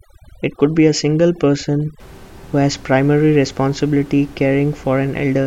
IT could be A single person who has primary responsibility caring for an elder